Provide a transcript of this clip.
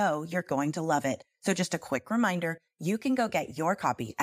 you're going to love it. So just a quick reminder, you can go get your copy